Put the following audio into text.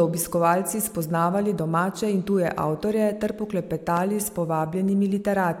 obiskovalci spoznavali domače in tuje avtorje ter poklepetali s povabljenimi literati.